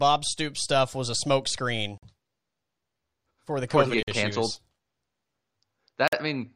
Bob Stoops stuff was a smokescreen for the COVID issues. canceled. That I mean,